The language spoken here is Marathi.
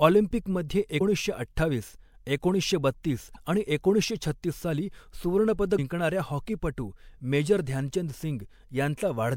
ऑलिम्पिकमध्ये एकोणीसशे अठ्ठावीस, एकोणीसशे बत्तीस आणि एकोणीसशे छत्तीस साली सुवर्णपदक जिंकणाऱ्या हॉकीपटू मेजर ध्यानचंद सिंग यांचा